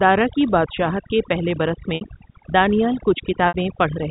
دارا کی بادشاہت کے پہلے برس میں، دانی ایل کچھ کتابیں پڑھ رہے